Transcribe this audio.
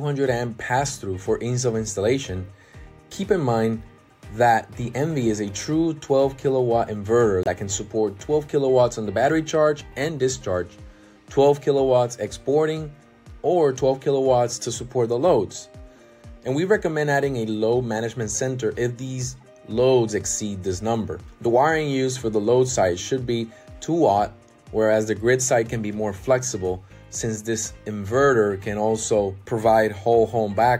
200 amp pass-through for ease of installation. Keep in mind that the Envy is a true 12 kilowatt inverter that can support 12 kilowatts on the battery charge and discharge 12 kilowatts exporting, or 12 kilowatts to support the loads. And we recommend adding a load management center if these loads exceed this number. The wiring used for the load side should be 2 watt, whereas the grid side can be more flexible since this inverter can also provide whole home backup